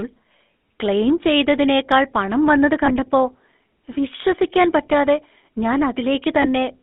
claim ചെയ്തതിനേക്കാൾ പണം വന്നത് കണ്ടപ്പോ വിശ്വസിക്കാന്‍ പറ്റാതെ ഞാന്‍ അതിലേക്ക് തന്നെ